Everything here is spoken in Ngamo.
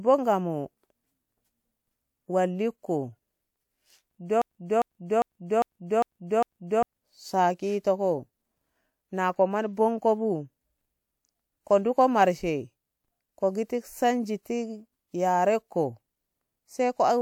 bo Ngamo walli ko don sakisako nako man bonko bu na nduku marshe ko giti sanjiti yareko sai ko